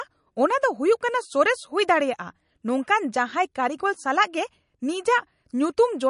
ᱚᱱᱟ ᱫᱚ ᱦᱩᱭᱩᱜ ᱠᱟᱱᱟ ᱥᱚᱨᱮᱥ ᱦᱩᱭ ᱫᱟᱲᱮᱭᱟᱜᱼᱟ ᱱᱚᱝᱠᱟᱱ ᱡᱟᱦᱟᱭ ᱠᱟᱹᱨᱤᱜᱚᱞ ᱥᱟᱞᱟᱜ ᱜᱮ ᱱᱤᱡᱟᱜ ᱧᱩᱛᱩᱢ